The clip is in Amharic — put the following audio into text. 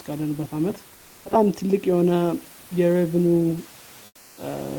እስካለንበት ዓመት በጣም ትልቅ የሆነ የሬቭኑ